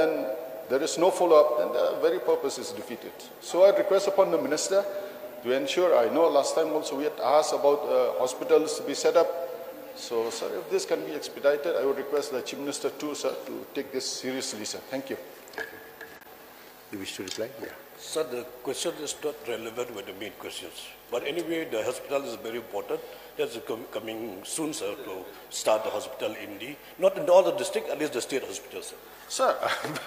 then there is no follow-up, then the very purpose is defeated. So I request upon the minister to ensure, I know last time also we had asked about uh, hospitals to be set up. So, sir, if this can be expedited, I would request the Chief Minister too, sir, to take this seriously, sir. Thank you. You wish to reply? Yeah. So the question is not relevant with the main questions. But anyway, the hospital is very important. That's com coming soon, sir, to start the hospital in the, not in all the district, at least the state hospitals. Sir. sir, I'm